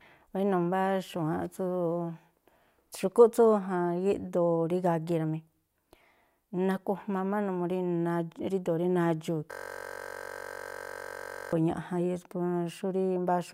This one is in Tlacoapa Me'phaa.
Wéno̱, mbáá xu̱wáánꞌ tsú, xu̱kúꞌ tsú gíꞌdoo rí gagi rá mí, nakujma má numuu rí ríndo̱o rí nadxuu̱ ikhaa̱ ña̱ꞌjanye es komo xú rí mbáá